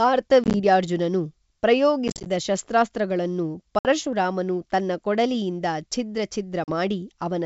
ಕಾರ್ತವೀರ್ಯಾರ್ಜುನನು ಪ್ರಯೋಗಿಸಿದ ಶಸ್ತ್ರಾಸ್ತ್ರಗಳನ್ನು ಪರಶುರಾಮನು ತನ್ನ ಕೊಡಲಿಯಿಂದ ಛಿದ್ರ ಛಿದ್ರ ಮಾಡಿ ಅವನ